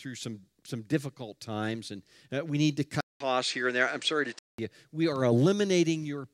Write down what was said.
through some, some difficult times and uh, we need to cut costs here and there. I'm sorry to tell you, we are eliminating your